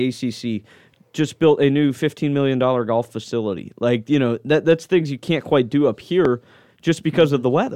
ACC just built a new $15 million golf facility. Like, you know, that that's things you can't quite do up here just because of the weather.